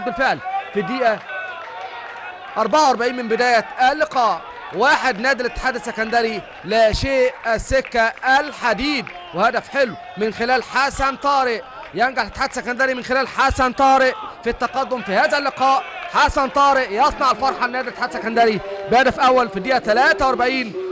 بالفعل في الدقيقة 44 من بداية اللقاء واحد نادي الاتحاد السكندري لا شيء السكة الحديد وهدف حلو من خلال حسن طارق ينجح الاتحاد السكندري من خلال حسن طارق في التقدم في هذا اللقاء حسن طارق يصنع الفرحة لنادي الاتحاد السكندري بهدف أول في الدقيقة 43